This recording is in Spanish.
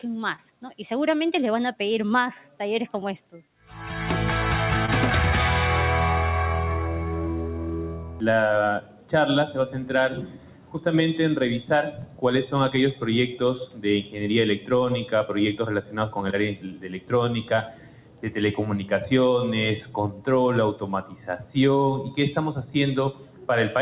más. Y seguramente les van a pedir más talleres como estos. La charla se va a centrar justamente en revisar cuáles son aquellos proyectos de ingeniería electrónica, proyectos relacionados con el área de electrónica, de telecomunicaciones, control, automatización y qué estamos haciendo para el